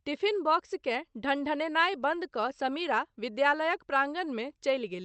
tiffin बॉक्सकेँ ढनढेनाय बन्द कऽ समीरा विद्यालयक प्रांगण मे चलि